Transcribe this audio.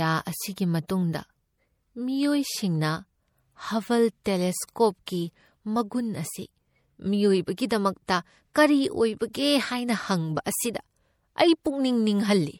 ꯀꯌꯥ ꯑꯁꯤꯒꯤ ꯃꯇꯨꯡꯗ, ꯃꯤꯑꯣꯏꯁꯤꯡꯅ ꯍꯕꯜ ꯇꯦꯂꯦꯁꯀꯣꯞꯀꯤ ꯃꯒꯨꯟ ꯑꯁꯤ ꯃꯤꯑꯣꯏꯕꯒꯤꯗꯃꯛꯇ ꯀꯔꯤ ꯑꯣꯏꯕꯒꯦ ꯍꯥꯏꯅ ꯍꯪꯕ ꯑꯁꯤꯗ ꯑꯩ ꯄꯨꯛꯅꯤꯡ ꯅꯤꯡꯍꯜꯂꯤ꯫